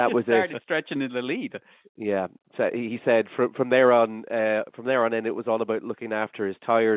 that was started it. stretching in the lead. Yeah. So he said from from there on uh, from there on in it was all about looking after his tires